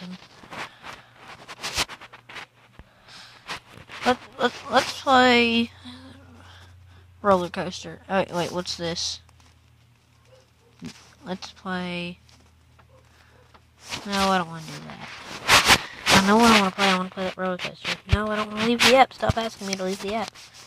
Let, let, let's play roller coaster. Oh, wait, wait, what's this? Let's play... No, I don't want to do that. I know what I want to play. I want to play that roller coaster. No, I don't want to leave the app. Stop asking me to leave the app.